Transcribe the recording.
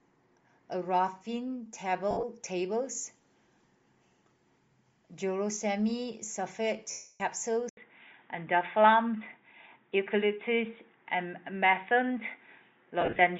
Atropine Table Tables Glucosamine Sulfate Capsules and Difflams Eucalyptus and Menthol Lozenges